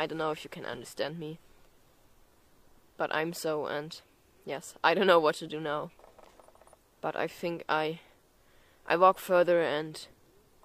I don't know if you can understand me. But I'm so and yes, I don't know what to do now. But I think I I walk further and